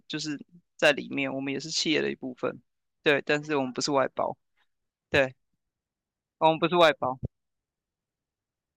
就是在里面，我们也是企业的一部分，对，但是我们不是外包，对，我们不是外包，